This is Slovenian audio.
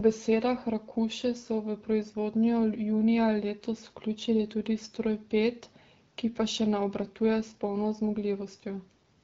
besedah Rakuše so v proizvodnjo junija letos vključili tudi stroj pet, ki pa še ne obratuje s polno zmogljivostjo.